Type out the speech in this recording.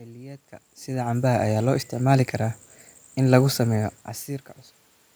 xilliyeedka sida cambaha ayaa loo isticmaali karaa in lagu sameeyo casiir cusub.